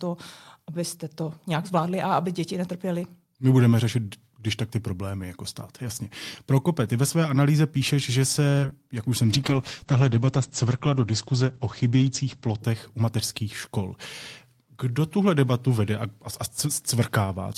to, abyste to nějak zvládli a aby děti netrpěly. My budeme řešit když tak ty problémy jako stát. Jasně. Prokope, ty ve své analýze píšeš, že se, jak už jsem říkal, tahle debata zcvrkla do diskuze o chybějících plotech u mateřských škol. Kdo tuhle debatu vede a, a, a zcvrkává? Co